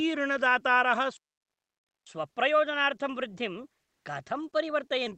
ऋणदातारः स्वप्रयोजनार्थं वृद्धिं कथं परिवर्तयन्ति